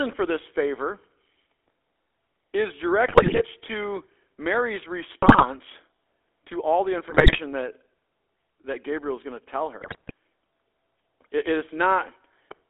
for this favor is directly hitched to Mary's response to all the information that, that Gabriel is going to tell her. It, it is not,